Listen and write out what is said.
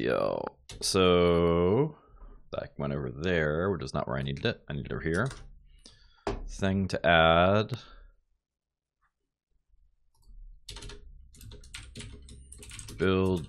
SDL. So that went over there, which is not where I needed it. I needed it over here. Thing to add. Build